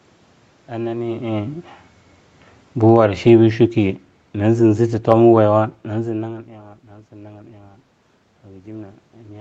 anan'en bwarshi yah bchuki nan zin zttauma wiwa, nanzin nagin'enwa, nan zinnagin'enawa haga jim ne anya ga haga